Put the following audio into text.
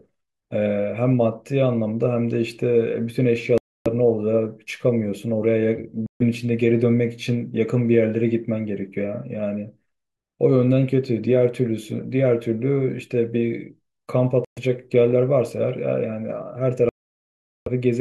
E, hem maddi anlamda hem de işte bütün eşyaların olacağı çıkamıyorsun. Oraya ya- gün içinde geri dönmek için yakın bir yerlere gitmen gerekiyor. ya. Yani o yönden kötü. Diğer türlüsü, diğer türlü işte bir kamp atacak yerler varsa eğer, ya- yani her tarafı